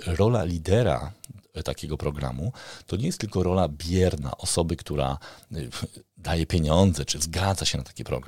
rola lidera y, takiego programu to nie jest tylko rola bierna osoby, która daje pieniądze czy zgadza się na taki program.